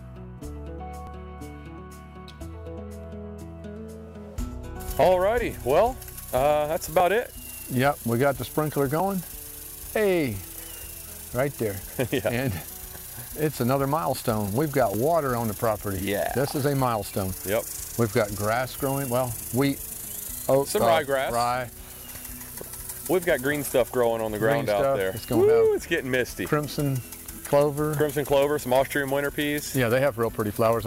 Alrighty, well, uh, that's about it. Yep, we got the sprinkler going. Hey, right there. yeah. And it's another milestone. We've got water on the property. Yeah. This is a milestone. Yep. We've got grass growing, well, wheat, oat, Some uh, rye grass. Rye. We've got green stuff growing on the ground out there. It's going Woo, it's getting misty. Crimson clover. Crimson clover, some Austrian winter peas. Yeah, they have real pretty flowers